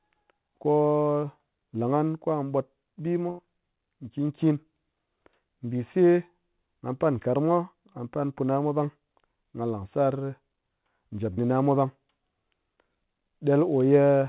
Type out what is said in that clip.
ko la gyan ka ɓwat bi mwa nkin nkin. Bise ngha pan karang mwa, ngha pan puna mwa ɓang, ngha langsar jap nina mwa ɓang ɗal ko ye